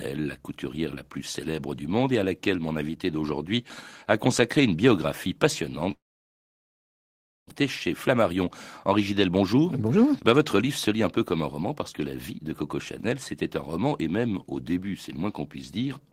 la couturière la plus célèbre du monde et à laquelle mon invité d'aujourd'hui a consacré une biographie passionnante rééditée chez Flammarion. Henri Gidel, bonjour. Bonjour. Bah, votre livre se lit un peu comme un roman parce que la vie de Coco Chanel, c'était un roman et même au début, c'est le moins qu'on puisse dire,